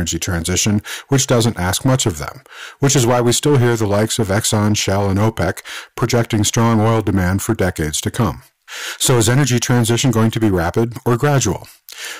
energy transition which doesn't ask much of them, which is why we still hear the likes of Exxon, Shell, and OPEC projecting strong oil demand for decades to come. So, is energy transition going to be rapid or gradual?